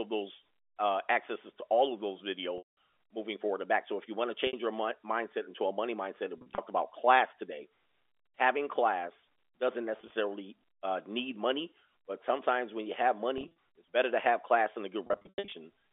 of those uh, accesses to all of those videos moving forward and back. So, if you want to change your mi- mindset into a money mindset, and we talked about class today, having class doesn't necessarily uh, need money, but sometimes when you have money, it's better to have class and a good reputation